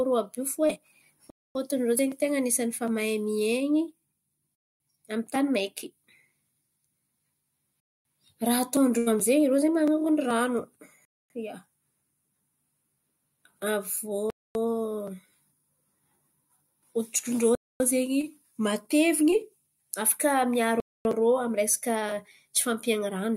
rô àby io fo e fôtiny irô zen̈y tain̈a ny anisany fa mahay mihain̈y amy tany maiky raha ataon-drô amizay irô ze manangono ran̈o ia. Avo hoditrin-drô zen̈y matevin̈y afaka miaro rô amy resaka tsy fampian’ny ran̈o